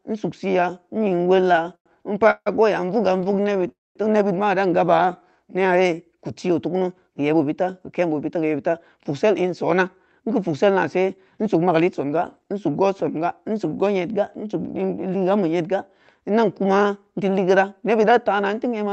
nsug siya nying wolla npa gohya nvuga nvug nebud nebud ma i dan gaba ne’a ye kud si o teu kunu keu yeb o beudta keu keem o beud ta keu yebo beudta fugsel in sona in keu fug sel na se in sug mageu ligid songa in sug goh songa in sug goh yed ga in sug ligeu ambe yedga ina kuma in teu ligeu ra nebud idan tana i tein ema